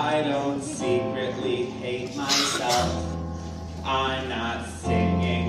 don't secretly hate myself. I'm not singing